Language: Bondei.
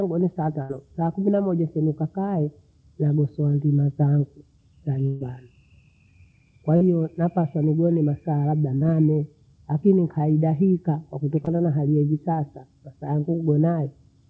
kwamwezi bwana akuhita hiyo vaantatu lakini